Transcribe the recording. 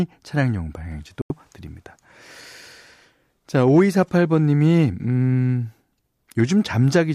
차량용 방향지도 드립니다. 자, 5248번님이, 음, 요즘 잠자기